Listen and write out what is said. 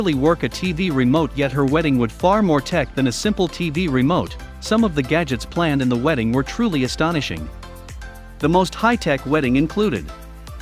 work a TV remote, yet her wedding would far more tech than a simple TV remote. Some of the gadgets planned in the wedding were truly astonishing. The most high tech wedding included